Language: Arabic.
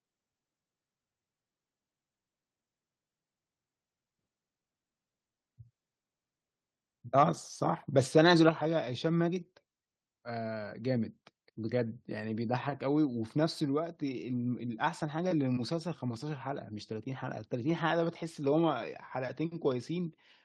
اه صح بس انا عايز اقول لك حاجه هشام ماجد آه جامد بجد يعني بيضحك قوي وفي نفس الوقت ال- الاحسن حاجه ان المسلسل 15 حلقه مش 30 حلقه 30 حلقه ده بتحس ان هما حلقتين كويسين